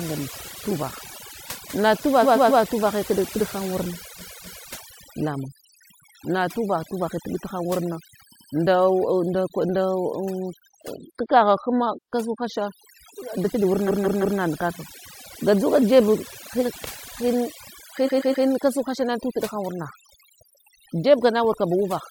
ngane, tuvah, na tuvah luvahe kad tuɗhan wurna lamung na tuvah tuvahe tuɗuta han wurna, nda kag kagha hma kasuk hasha, daf tiɗi wurnaɗ kaka ka dzuka jeb kasuk hashana tutɗa han wurnagh jebkana warkaba uvah